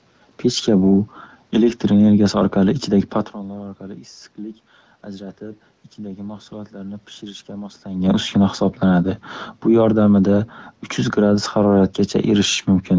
Pechka bu, elektr energiyasi orqali ichidagi patronlar orqali issiqlik ajratib, ichidagi mahsulotlarni pishirishga moslangan uskuna hisoblanadi. Bu yordamida uch yuz gradus haroratgacha erishish mumkin